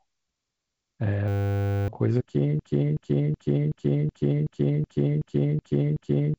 É coisa que